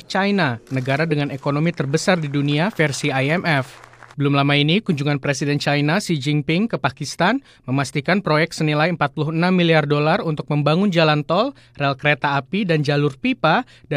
China, negara dengan ekonomi terbesar di dunia versi IMF. Belum lama ini, kunjungan Presiden China Xi Jinping ke Pakistan memastikan proyek senilai 46 miliar dolar untuk membangun jalan tol, rel kereta api, dan jalur pipa